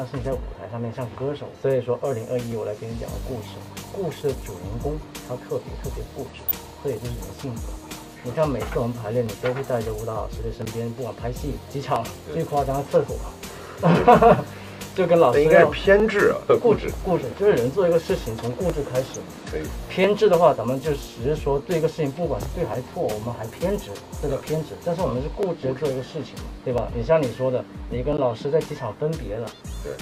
是你在舞台上面像歌手，所以说二零二一我来给你讲个故事，故事的主人公他特别特别固执，这也就是你的性格。你看每次我们排练，你都会带着舞蹈老师的身边，不管拍戏、机场、最夸张的厕所，哈哈，就跟老师应该是偏执啊，固执，固执就是人做一个事情从固执开始，可以偏执的话，咱们就只是说对一个事情不管是对还是错，我们还偏执，这叫偏执，但是我们是固执做一个事情嘛，对吧？你像你说的，你跟老师在机场分别了。对，